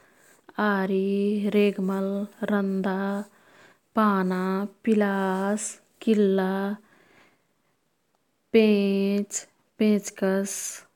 आरी, रेगमल, रन्दा, पाना, पिलास, किल्ला, पेंच, पेंचकस,